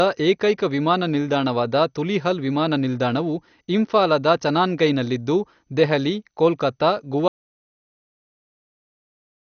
ಏಕೈಕ ವಿಮಾನ ನಿಲ್ದಾಣವಾದ ತುಲೀಹಲ್ ವಿಮಾನ ನಿಲ್ದಾಣವು ಇಂಫಾಲದ ಚನಾನ್ಗೈನಲ್ಲಿದ್ದು, ದೆಹಲಿ, ಕೋಲ್ಕತ್ತಾ, ಗುವಾಹಟಿ